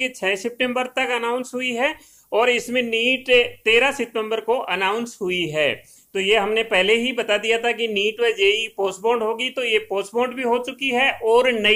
छह सितंबर तक अनाउंस हुई है और इसमें नीट तेरह सितंबर को अनाउंस हुई है तो ये हमने पहले ही बता दिया था कि नीट व जेई पोस्टपोन्ड होगी तो ये पोस्टपोन्ड भी हो चुकी है और नई